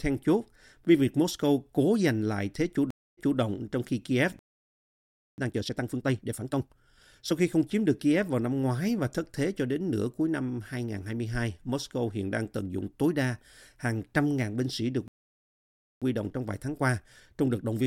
then chốt vì việc Moscow cố giành lại thế chủ động trong khi Kiev đang chờ xe tăng phương Tây để phản công – sau khi không chiếm được Kiev vào năm ngoái và thất thế cho đến nửa cuối năm 2022, Moscow hiện đang tận dụng tối đa hàng trăm ngàn binh sĩ được huy động trong vài tháng qua, trong đợt động